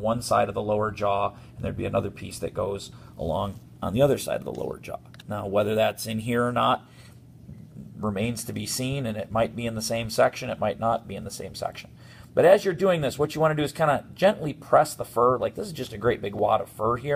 one side of the lower jaw, and there'd be another piece that goes along on the other side of the lower jaw. Now, whether that's in here or not remains to be seen, and it might be in the same section, it might not be in the same section. But as you're doing this, what you want to do is kind of gently press the fur. Like this is just a great big wad of fur here.